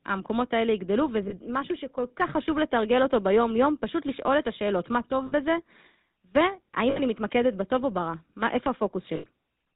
המקומות האלה יגדלו, וזה משהו שכל כך חשוב לתרגל אותו ביום-יום, פשוט לשאול את השאלות, מה טוב בזה, והאם אני מתמקדת בטוב או ברע, מה, איפה הפוקוס שלי.